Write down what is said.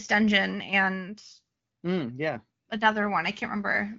Dungeon and mm, yeah, another one I can't remember